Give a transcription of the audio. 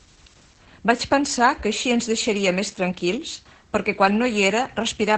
Vaig pensar que així ens deixaria més tranquils, perquè quan no hi era respiràvem